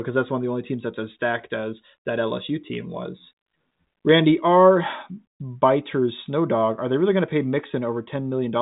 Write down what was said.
because that's one of the only teams that's as stacked as that LSU team was. Randy R. Biter's Snow Dog. Are they really going to pay Mixon over $10 million